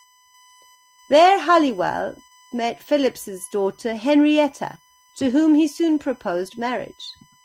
There Halliwell met Phillipps's daughter, Henrietta, to whom he soon proposed marriage.